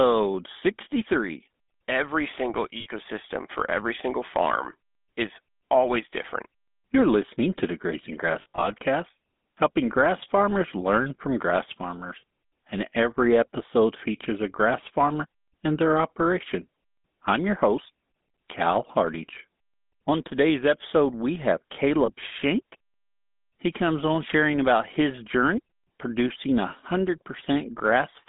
episode 63. Every single ecosystem for every single farm is always different. You're listening to the Grazing Grass Podcast, helping grass farmers learn from grass farmers. And every episode features a grass farmer and their operation. I'm your host, Cal Hardage. On today's episode, we have Caleb Schenk. He comes on sharing about his journey producing 100% grass